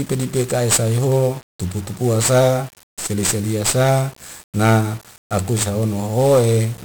pedipei kai sai ho tupu tupua sa selia selia sa na lakuse hahono hohoe